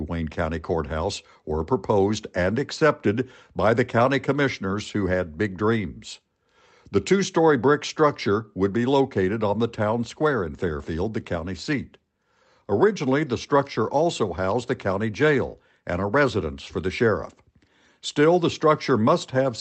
Wayne County courthouse were proposed and accepted by the county commissioners who had big dreams. The two story brick structure would be located on the town square in Fairfield, the county seat. Originally, the structure also housed the county jail and a residence for the sheriff. Still, the structure must have